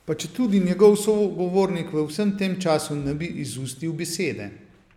Pa četudi njegov sogovornik v vsem tem času ne bi izustil besede.